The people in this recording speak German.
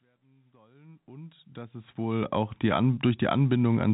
werden sollen und dass es wohl auch die An durch die Anbindung ans